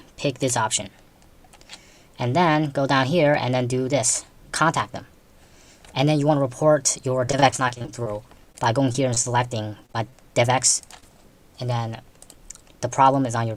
pick this option. And then go down here and then do this, contact them. And then you want to report your DevEx not getting through by going here and selecting by DevEx, and then the problem is on your